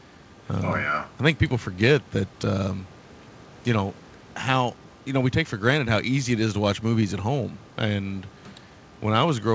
Uh, oh um, yeah, I think people forget that um, you know how you know we take for granted how easy it is to watch movies at home and when I was growing